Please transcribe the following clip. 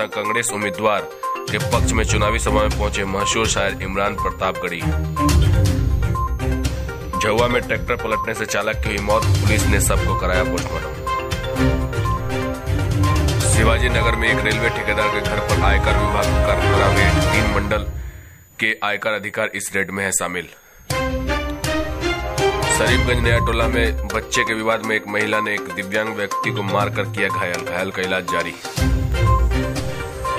सह कांग्रेस उम्मीदवार के पक्ष में चुनावी सभा में पहुंचे मशहूर शायर इमरान प्रतापगढ़ी झुआ में ट्रैक्टर पलटने से चालक की हुई मौत पुलिस ने सबको कराया पोस्टमार्टम शिवाजी नगर में एक रेलवे ठेकेदार के घर पर आयकर विभाग का तीन मंडल के आयकर अधिकार इस रेड में है शामिल शरीफगंज नया टोला में बच्चे के विवाद में एक महिला ने एक दिव्यांग व्यक्ति को मारकर किया घायल घायल का इलाज जारी